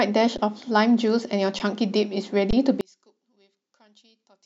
dash of lime juice and your chunky dip is ready to be scooped with crunchy tortilla